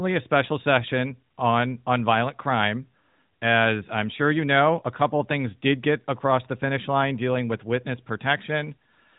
a special session on, on violent crime. As I'm sure you know, a couple of things did get across the finish line dealing with witness protection,